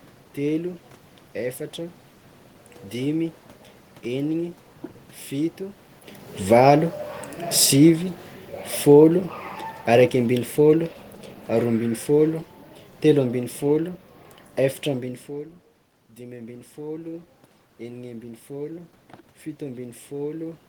telo, efatra, dimy, eniny, fito, valo, sivy, fôlo, araka ambin'ny fôlo, telo ambin'ny fôlo, dimy ambin'ny fôlo, eniny ambin'ny fôlo, fito ambin'ny fôlo,